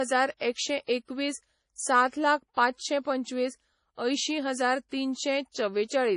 हजार एकशें एकवीस, सात लाख पांचशें पंचवीस, अंयशी हजार तिनशें चवेचाळीस,